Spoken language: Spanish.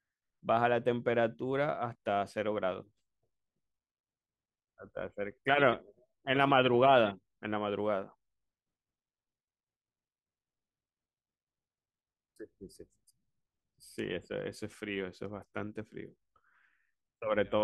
baja la temperatura hasta cero grados. Hasta cero- Claro, en la madrugada, en la madrugada. Sí, sí, sí. Sí, eso, eso es frío, eso es bastante frío. Sobre